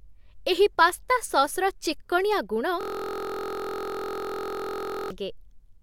ଏହି ପାସ୍ତା ସସ୍‌ର ଚିକ୍କଣିଆ ଗୁଣ ଲାଗେ